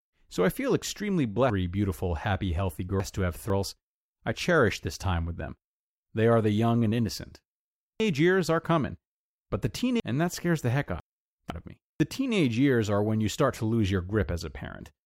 So I feel extremely blessed to have three beautiful, happy, healthy girls. I cherish this time with them. They are the young and innocent. But the teenage years are coming, and that scares the heck out of me. The teenage years are when you start to lose your grip as a parent,